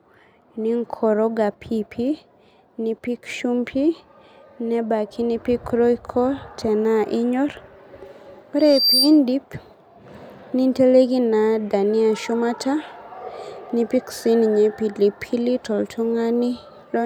ninkoroga piipii, nipik shumbi, nipiki roiko tenaa inyott, ore piindip, ninteleki naa dania shumata, nipik sii ninye pilipili to ltungani